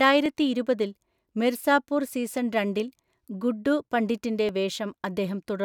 രണ്ടായിരത്തിഇരുപതിൽ, Mirzapur season രണ്ടിൽ ഗുഡ്ഡു പണ്ഡിറ്റിന്റെ വേഷം അദ്ദേഹം